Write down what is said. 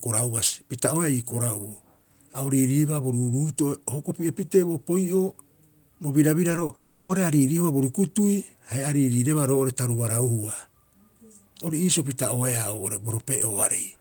korau basi. Pita'oeea ii korauoo, a o riiriibaa bo ruuruuto'e o hokopi'e pitee bo opoi'oo bo birabiraro oo'ore a riiriihua bo rukutui haia a riiriirebaa roo'ore ta rubarauhua. Ori iisio pita'oeaa oo'ore bo ropee'ooarei.